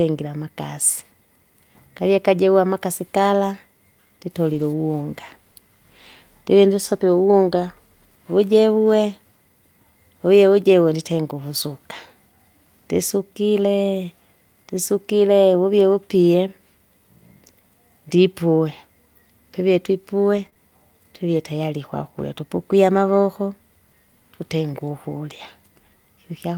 nditengire amakasi, kavie kajiwa amakasi gala, nditolile uwunga, ndivi ndisopie uwunga wujeuwe, wiwuje wulengu uvusuka, ndisukile, ndisukile wuvie wupie, ndipue, pivie twipue, twivye tayari kwakurya tupukwie amavoko, tutenge ukurya, kive ikyakurya